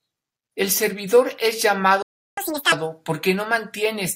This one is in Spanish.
El servidor es llamado sin estado porque no mantiene